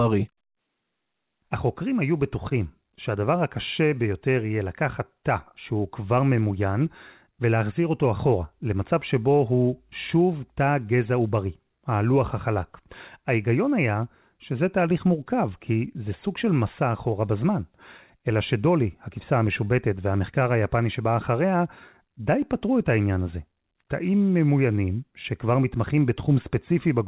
החוקרים היו בטוחים שהדבר הקשה ביותר יהיה לקחת תא שהוא כבר ממוין ולהחזיר אותו אחורה, למצב שבו הוא שוב תא גזע עוברי, הלוח החלק. ההיגיון היה שזה תהליך מורכב, כי זה סוג של מסע אחורה בזמן. אלא שדולי, הכבשה המשובטת והמחקר היפני שבא אחריה, די פתרו את העניין הזה. תאים ממוינים, שכבר מתמחים בתחום ספציפי בגוף